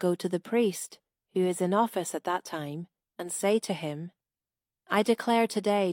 go to the priest, who is in office at that time, and say to him, I declare today